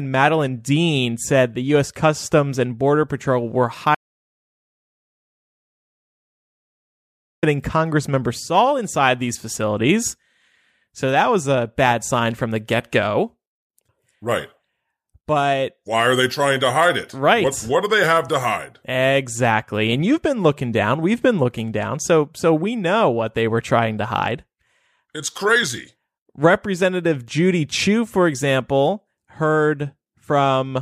Madeleine Dean said the U.S. Customs and Border Patrol were highly visiting Congress member saw inside these facilities. So that was a bad sign from the get go. Right. But why are they trying to hide it? Right. What, what do they have to hide? Exactly. And you've been looking down. We've been looking down. So so we know what they were trying to hide. It's crazy. Representative Judy Chu, for example, heard from